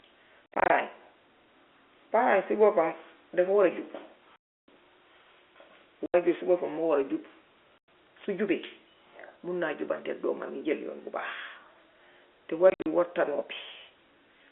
Paraa yi. Paraa yi si boppam dafa war a jub. Wayjuur si boppam moo war a jub, mun naa jubbanteek doomam yi jël yoon bu baax, te wayjuur warta noppi,